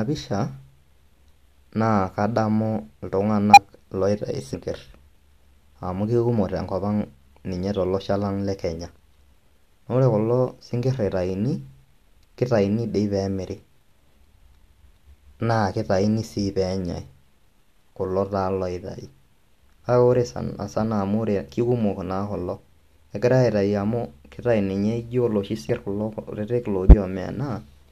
pisha naa kadamu ltunganak loitai sinkirr, amu kekumok te nkopang ninye te losho lang le k Kenya ore kulo sinkir eitaini, keitaini dei peemiri, naa keitaini sii peenyai, kulo taa loitai.N aa ore sanisana amu kekumok naa kulo, kegirai aitaii amu ketua ninye eloshi sinkiri kulo kutitik looji omenaa,